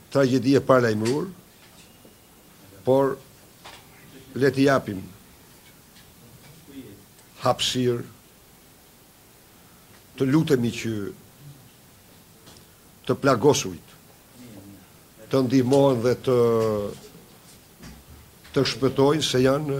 tragedi e parla i mërur, por leti japim hapsir, të lutemi që të plagosurit, të ndihmojnë dhe të të shpëtojnë se janë